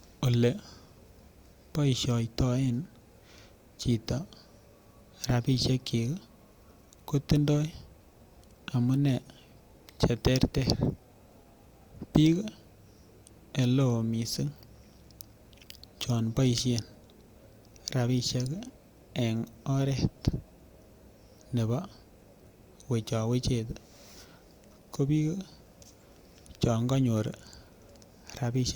Ole boishoitoen choto rabishek chik kotimdo amunee cheterter bik eleo missing chon boishet rabunik en oret nebo wechowechet ko bik chon konyor rabishek